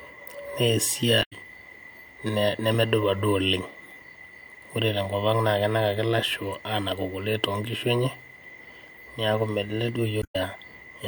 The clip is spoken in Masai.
nesiai nemedupa duo oleng.'Ore tenkop ang' naa kenak ake ilasho anaku kule tonkishu enye, niaku melelek duo yiok